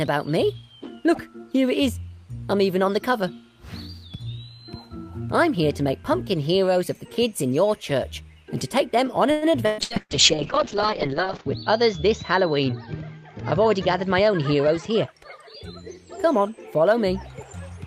about me. Look, here it is. I'm even on the cover. I'm here to make pumpkin heroes of the kids in your church and to take them on an adventure to share God's light and love with others this Halloween. I've already gathered my own heroes here. Come on, follow me.